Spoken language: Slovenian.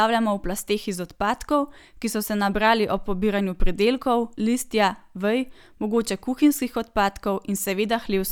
sestavljamo v plasteh iz odpadkov, ki so se nabrali ob pobiranju pridelkov, listja, vej, mogoče kuhinjskih odpadkov in seveda